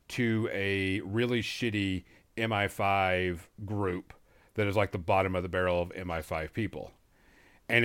to a really shitty MI5 group that is like the bottom of the barrel of MI5 people and